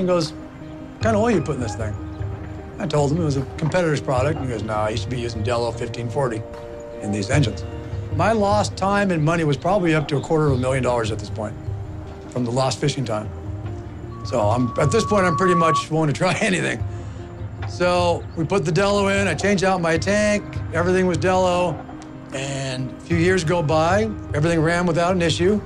and goes, "What kind of oil you put in this thing?" I told him it was a competitor's product. And he goes, "No, nah, I used to be using Delo 1540 in these engines." My lost time and money was probably up to a quarter of a million dollars at this point from the lost fishing time. So I'm, at this point, I'm pretty much willing to try anything. So we put the Delo in, I changed out my tank, everything was Delo. and a few years go by, everything ran without an issue.